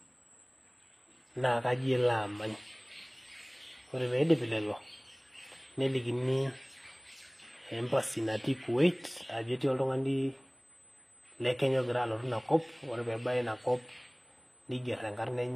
naa kaji elo amany. Ore pee eidipi lelo nelikini embassy natii Kuwait ajo ketii oltung`ani le Kenya ogira alotu ina kop. Ore pee ebaya ina kop nigerr enkarna enye